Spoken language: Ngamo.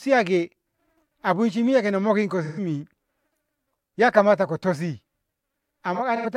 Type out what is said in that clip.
ke abinshimiya na mokinkosimmi, yakamata ko tosi amma na